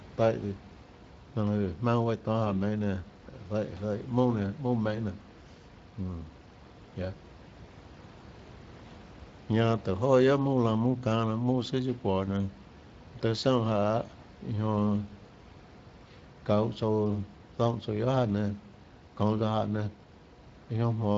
taíhã tsøã láhå jøè jmaønâ bahâ iã tonhâ jáhã meinhâ nénâ zaíhã zaíhã mounà nénâ mounàmeinhâ nénâ mmm ya ñanã tóhå jonà guiohà mounà lánâ mounà çanhâ lánâ mounà tsùà chiâ çuoå nénâ mønâ tøhê soúnhã jáhã lahâ iã jonã çauhå tsouã zoúnã tsouã guiohà jáhã nénâ çounhå tsouã jáhã nénâ iã jonã jmonå